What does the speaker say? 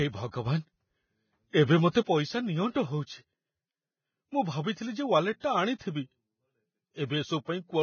ଭଗବାନ! ଏବେ ମତେ ପଇସା ନିଅଣ୍ଟ ହଉଚି, ମୁଁ ଭାବିଥିଲି ଯେ ୱାଲେଟଟା ଆଣିଥିବି । ଏବେ ଏସବୁ ପାଇଁ